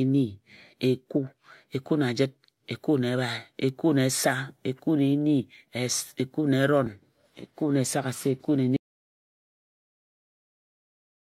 eni, eku, eku-na-jit, eku na ebhae, eku-na-esa, eku-na-eni,